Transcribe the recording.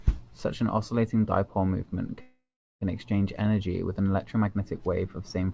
Such an oscillating dipole moment can exchange energy with an electromagnetic wave of same